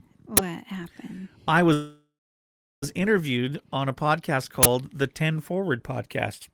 What happened? I was interviewed on a podcast called the Ten Forward Podcast,